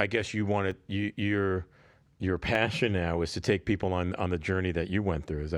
I guess you want you, your your passion now is to take people on on the journey that you went through. Is